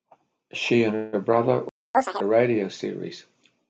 She and her brother also had a radio series,